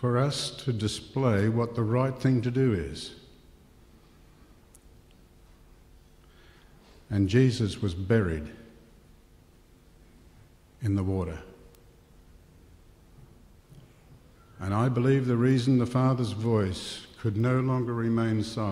for us to display what the right thing to do is. And Jesus was buried in the water. And I believe the reason the Father's voice could no longer remain silent